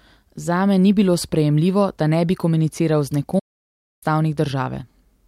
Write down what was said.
Zame ni bilo sprejemljivo, da ne bi komuniciral z nekom, predstavnik države.